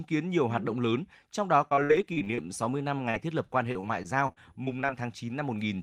kiến nhiều hoạt động lớn, trong đó có lễ kỷ niệm 60 năm ngày thiết lập quan hệ ngoại giao mùng 5 tháng 9 năm